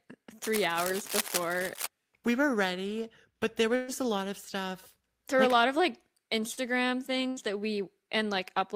three hours before. We were ready, but there was just a lot of stuff. There like, were a lot of like Instagram things that we, and like